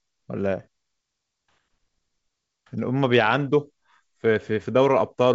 ولا ان هم بيعندوا في في في دوري الابطال